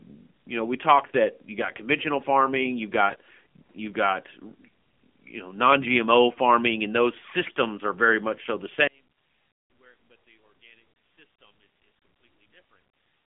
you know we talked that you got conventional farming, you've got you've got you know non-GMO farming, and those systems are very much so the same where but the organic system is is completely different.